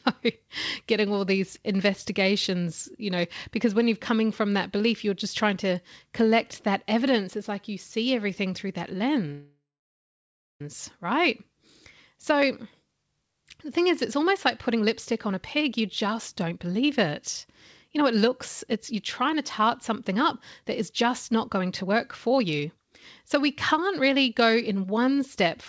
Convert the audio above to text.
know getting all these investigations you know because when you're coming from that belief you're just trying to collect that evidence it's like you see everything through that lens right so the thing is it's almost like putting lipstick on a pig you just don't believe it you know it looks it's you're trying to tart something up that is just not going to work for you so we can't really go in one step